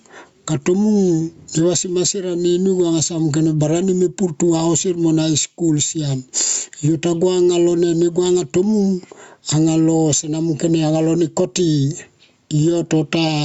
ka tomung ne vasima sier anini go samung kone bananga me pur va sier mo na e skul slam. Tagua anga lo ne gua anga tomung anga lo sona mun ko ne anga lo ne koti yo tota